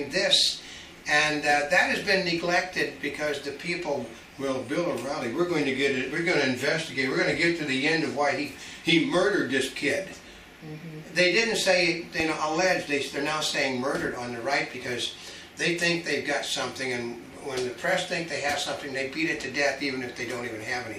this? And uh, that has been neglected because the people well, Bill O'Reilly, we're going to get it. We're going to investigate. We're going to get to the end of why he he murdered this kid. Mm -hmm. They didn't say they you know, alleged. They they're now saying murdered on the right because they think they've got something, and when the press think they have something, they beat it to death, even if they don't even have